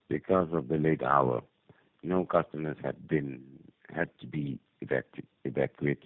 because of the late hour no customers have been had to be evacuated